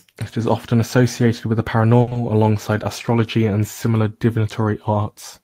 It is often associated with the paranormal, alongside astrology and similar divinatory arts.